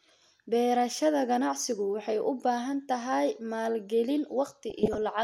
Beerashada ganacsigu waxay u baahan tahay maalgelin waqti iyo lacag